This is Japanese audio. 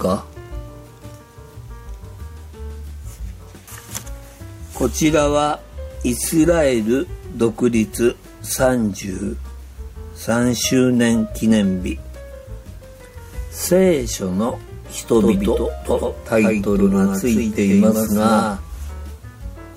かこちらはイスラエル独立30 3周年記念日聖書の人々とタイトルがついていますが、